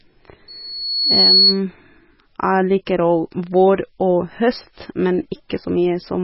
Jeg liker òg vår og høst, men ikke så mye